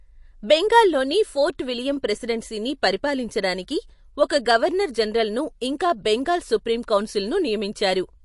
బెంగాల్లోని fort William ప్రెసిడెన్సీని పరిపాలించడానికి ఒక గవర్నర్ జనరల్ను ఇంకా బెంగాల్ సుప్రీం కౌన్సిల్ను నియమించారు.